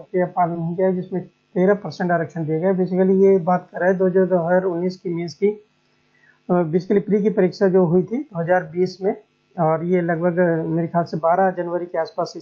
प्रक्रिया पालन नहीं किया जिसमें तेरह परसेंट आरक्षण दिया गया बेसिकली ये बात कर रहे हैं दो हजार उन्नीस की मीन्स की बेसिकली प्री की परीक्षा जो हुई थी 2020 में और ये लगभग मेरे ख्याल से 12 जनवरी के आसपास